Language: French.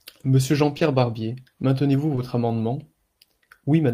Monsieur Jean-Pierre Barbier, maintenez-vous votre amendement ? Oui, madame